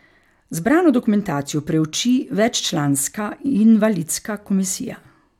Zbrano dokumentacijo preuči veččlanska invalidska komisija.